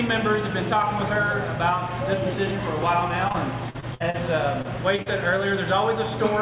members, have been talking with her about this decision for a while now. And as uh, Wade said earlier, there's always a story